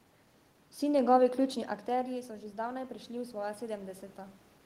Vsi njegovi ključni akterji so že zdavnaj prešli v svoja sedemdeseta.